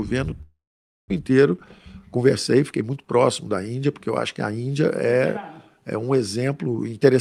governo, o inteiro conversei, fiquei muito próximo da Índia, porque eu acho que a Índia é, é um exemplo